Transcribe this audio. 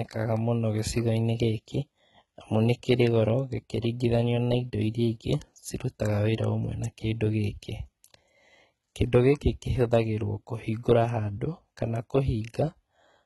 mũno gĩcigo-inĩ gĩkĩ, nĩkĩrĩ goro, gĩkĩringithanio na indo iria ingĩ, cirutaga wĩra hamwe na kĩndũ gĩkĩ. Kĩndũ gĩkĩ kĩhũthagĩrwo kũhingũra handũ, kana kũhinga,